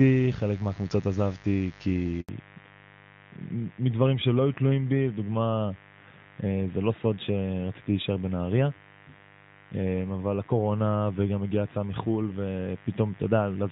חלק מהקבוצות עזבתי כי... מדברים שלא היו תלויים בי, לדוגמה, זה לא סוד שרציתי להישאר בנהריה. אמ, אבל הקורונה וגם הגיעה הצעה מחול ופתאום אתה יודע להזכיר